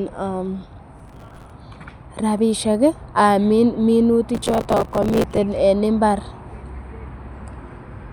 rabishek amin minutik choton komiten en mbar.